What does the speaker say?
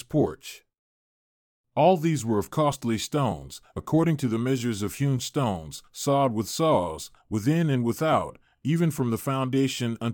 porch. All these were of costly stones, according to the measures of hewn stones, sawed with saws, within and without, even from the foundation unto